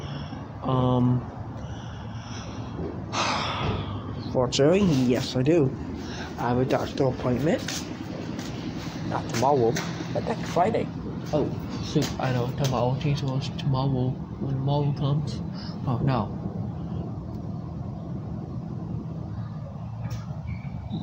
Um, fortunately, yes I do. I have a doctor appointment not tomorrow, but next Friday. Oh, see, I know. Tomorrow, was tomorrow, when tomorrow comes. Oh, no.